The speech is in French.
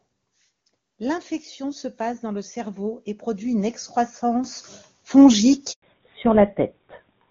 L’infection se passe dans le cerveau et produit une excroissance fongique sur la tête.